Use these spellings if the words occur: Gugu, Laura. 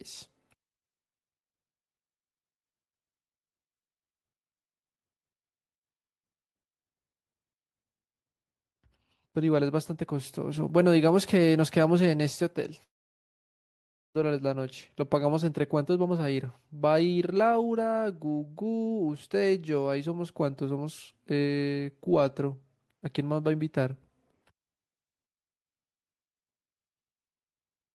pero igual es bastante costoso. Bueno, digamos que nos quedamos en este hotel, dólares la noche. Lo pagamos entre cuántos vamos a ir. Va a ir Laura, Gugu, usted, y yo. Ahí somos cuántos, somos eh, cuatro. ¿A quién más va a invitar?